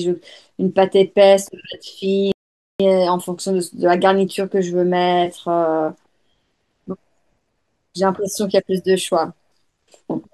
je veux une pâte épaisse, une pâte fine, euh, en fonction de, de la garniture que je veux mettre, euh, j'ai l'impression qu'il y a plus de choix. Bon.